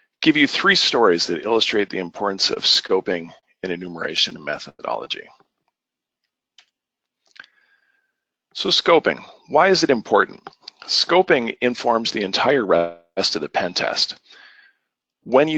give you three stories that illustrate the importance of scoping and enumeration methodology. So scoping, why is it important? Scoping informs the entire rest of the pen test. When you